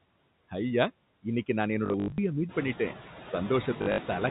ஹய்யா! இன்னிக்கு நான் என்னோட உட்பீய மீட் பண்ணிட்டேன், சந்தோஷத்துல தல